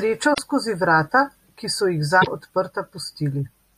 Nesreča skozi vrata, ki so jih odprta pustili.